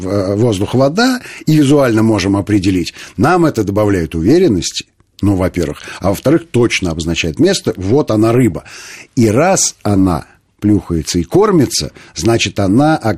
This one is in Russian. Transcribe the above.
э, воздух-вода и визуально можем определить, нам это добавляет уверенности, ну, во-первых, а во-вторых, точно обозначает место, вот она рыба. И раз она плюхается и кормится, значит, она